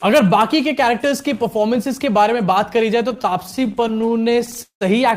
अगर बाकी के कैरेक्टर्स की परफॉर्मेंसेस के बारे में बात करी जाए तो तापसी पन्नू ने सही